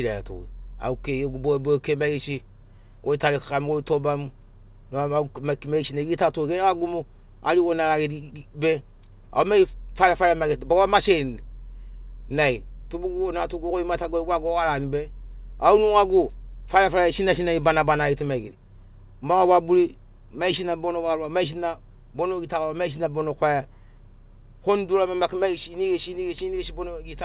ikiraiato goi au kekei gegu bogeboge kekei mai gesi goi tarikakamu goi tobamu mai gesina gita tu geregagu mo arigoni aregeni be au mai farefare mai geri tu bawa maserini nai tubugu natugu goi mataguai ogaran be au nugagu farefareri sinasina banabanari tu mai geri mogo vaburi mai gesina bona varoa mai gesina bono gita gaua maigesina bona kwaia koni durana maki maigesi ini gesi ini gesi ini gesi bono gitagaua